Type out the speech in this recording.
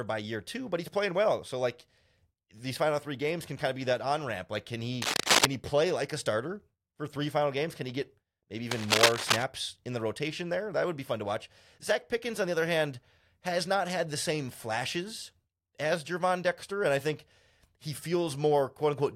by year two, but he's playing well. So like these final three games can kind of be that on ramp. Like can he can he play like a starter for three final games? Can he get maybe even more snaps in the rotation there? That would be fun to watch. Zach Pickens, on the other hand, has not had the same flashes as Gervon Dexter, and I think he feels more quote unquote